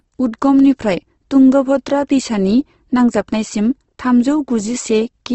उद्गमनिफ्राय तुंगभद्रा दैसानि नांजाबनायसिम थामजौ गुजिसे